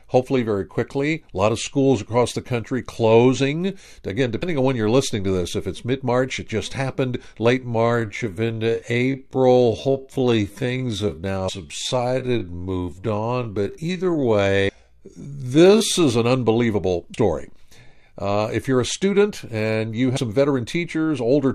hopefully very quickly. A lot of schools across the country closing. Again, depending on when you're listening to this, if it's mid March, it just happened, late March, if into April, hopefully things have now subsided and moved on. But either way, this is an unbelievable story. Uh, if you're a student and you some veteran teachers, older